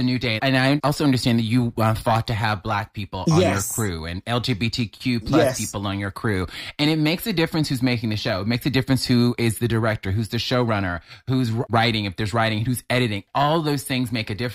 new day. And I also understand that you uh, fought to have black people on yes. your crew and LGBTQ plus yes. people on your crew. And it makes a difference who's making the show. It makes a difference who is the director, who's the showrunner, who's writing, if there's writing, who's editing. All those things make a